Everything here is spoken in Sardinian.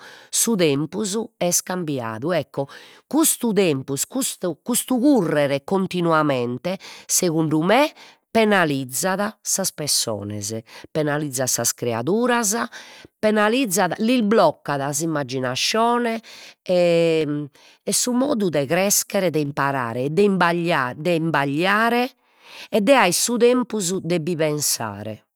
su tempus est cambiadu, ecco custu tempus, custu custu currer continuamente, segundu me, penalizzat sas pessonas, penalizzat sas criaduras, penalizzat lis bloccas s'immagginascione e su modu de crescher e de imparare e de isbagliare e de aer su tempus de bi pensare